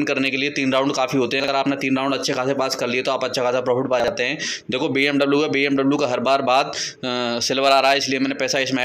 करने के लिए तीन राउंड काफ़ी होते हैं अगर आपने तीन राउंड अच्छे खासे पास कर लिए तो आप अच्छा खासा प्रॉफिट पा जाते हैं देखो बी का बी का हर बार बाद सिल्वर आ रहा है इसलिए मैंने पैसा इसमें